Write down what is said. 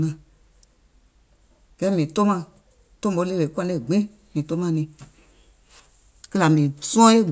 naȧŋ. Kɛɛ mìŋ tomȧŋ, tòmo ɗèwè kɔnè gbiŋ, mìŋ tomàŋ nìŋ. Kìlà mìŋ suɔŋ e